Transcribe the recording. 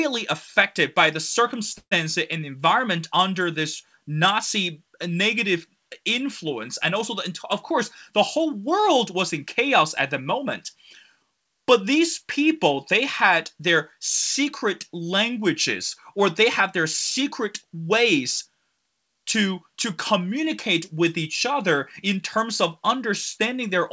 affected by the circumstance and environment under this Nazi negative influence and also the of course the whole world was in chaos at the moment but these people they had their secret languages or they have their secret ways to to communicate with each other in terms of understanding their